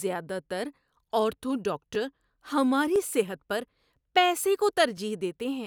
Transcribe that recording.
زیادہ تر ortho doctor ہماری صحت پر پیسے کو ترجیح دیتے ہیں۔